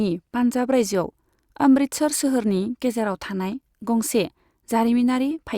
पान्जाब रायजोआव अमृतसर सोहोरनि गेजेराव थानाय गंसे जारिमिनारि